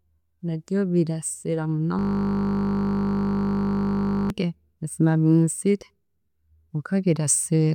nabyo biraseera munonga mazima binuzire konka biraseera.